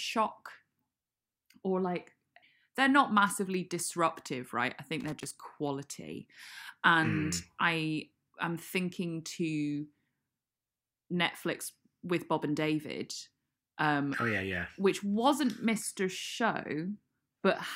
shock or like they're not massively disruptive right i think they're just quality and mm. i am thinking to netflix with bob and david um oh yeah yeah which wasn't mr show but